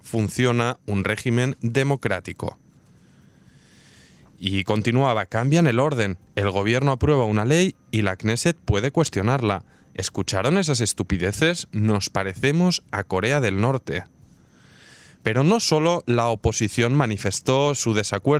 funciona un régimen democrático. Y continuaba, cambian el orden, el gobierno aprueba una ley y la Knesset puede cuestionarla. ¿Escucharon esas estupideces? Nos parecemos a Corea del Norte. Pero no solo la oposición manifestó su desacuerdo